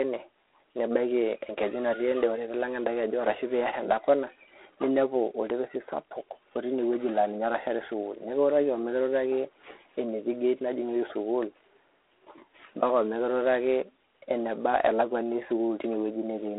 ene nibaiki enkeju natii ende ore piilang enda keju arashu piarr enda kona ninepu oltepesi sapuk otii inewueji laa ninye etashare sukuul nikiutaki omikitutaki enetii eneti gate najing'ieki sukul mpaka omikitutaki eneba elakuani esukul tinewueji netii